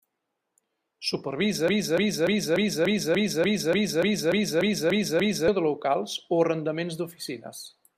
Supervisa de locals o arrendaments d'oficines.